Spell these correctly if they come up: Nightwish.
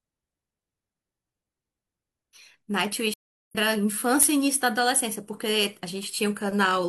Nightwish lembra a infância e início da adolescência, porque a gente tinha um canal